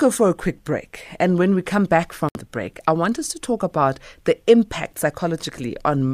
go for a quick break. And when we come back from the break, I want us to talk about the impact psychologically on